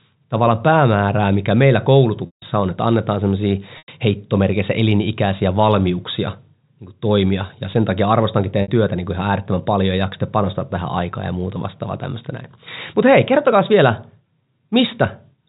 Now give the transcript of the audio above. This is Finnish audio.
tavallaan päämäärää, mikä meillä koulutuksessa on, että annetaan semmoisia heittomerkissä elinikäisiä valmiuksia niin kuin toimia. Ja sen takia arvostankin teidän työtä niin kuin ihan äärettömän paljon ja jaksatte panostaa tähän aikaa ja muuta vastaavaa tämmöistä näin. Mutta hei, kertokaa vielä, mistä